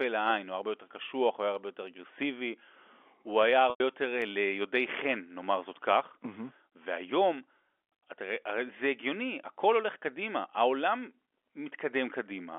לעין, הוא הרבה יותר קשוח, הוא היה הרבה יותר אגרסיבי, הוא היה הרבה יותר אה, ליודעי חן, נאמר זאת כך, mm-hmm. והיום, אתה, זה הגיוני, הכל הולך קדימה, העולם מתקדם קדימה,